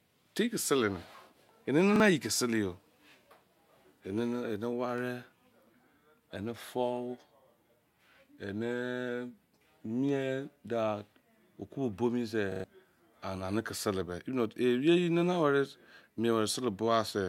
te ke sele me ene nanaye ke sele ene ware ene fou ene mien da okobo bo mi je se anne ke sele me. if not sele pobo a se